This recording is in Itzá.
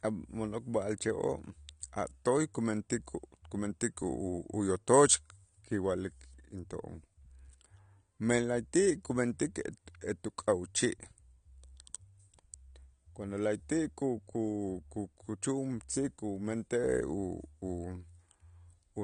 a' mo'nok b'a'alche'oo' a' toy kumentik kumentik u- uyotoch kiwa'lik into'on, men la'ayti' kumentik et- etu ka' uchi', cuando la'ayti' ku- ku- ku- kuchu'un tz'iib' umentej u- u-